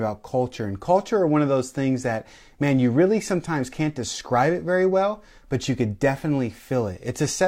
about culture. And culture are one of those things that, man, you really sometimes can't describe it very well, but you could definitely feel it. It's a set